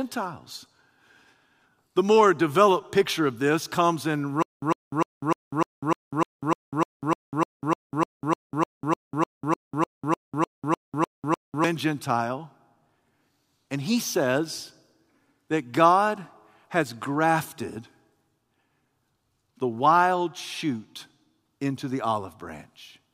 Gentiles. The more developed picture of this comes in and Gentile. And he says that God has grafted the wild shoot into the olive branch.